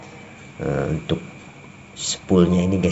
eh, untuk spoolnya ini guys